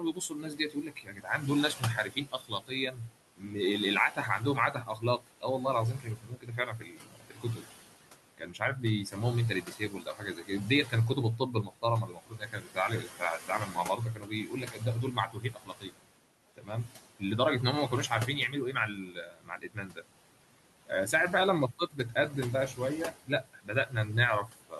بيبصوا للناس ديت يقول لك يا جدعان دول ناس منحرفين اخلاقيا م- العته عندهم عته اخلاقي اه والله العظيم كانوا بيسموه كده فعلا في ال- في الكتب كان مش عارف بيسموهم منتالي ديسيبلد او حاجه زي كده ديت كان كتب الطب المحترمه اللي المفروض انها كانت بتتعالج- بتتع- بتتعامل مع مرضى كانوا بيقول لك ده- دول معتوهين اخلاقيا تمام لدرجه ان هم ما كانوش عارفين يعملوا ايه مع ال- مع الادمان ده آه، ساعة بقى لما الطب اتقدم بقى شويه لا بدانا نعرف آه،